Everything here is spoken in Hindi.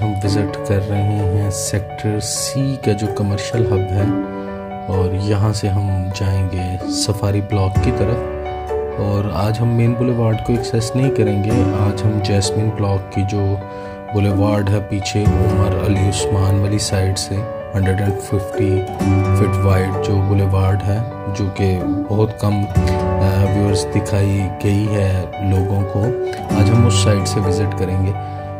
हम विज़िट कर रहे हैं सेक्टर सी का जो कमर्शियल हब है और यहाँ से हम जाएंगे सफारी ब्लॉक की तरफ और आज हम मेन बुलेवार्ड को एक्सेस नहीं करेंगे आज हम जैसमिन ब्लॉक की जो बुलेवार्ड है पीछे उमर अली उस्मान वाली साइड से 150 फीट वाइड जो बुलेवार्ड है जो कि बहुत कम व्यूअर्स दिखाई गई है लोगों को आज हम उस साइड से विज़िट करेंगे